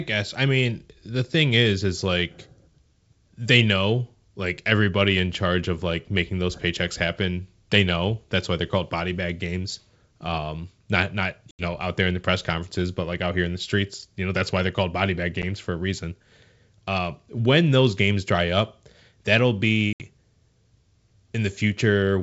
guess. I mean, the thing is, is like they know, like everybody in charge of like making those paychecks happen, they know. That's why they're called body bag games. Um, not not you know out there in the press conferences, but like out here in the streets. You know that's why they're called body bag games for a reason. Uh, when those games dry up, that'll be in the future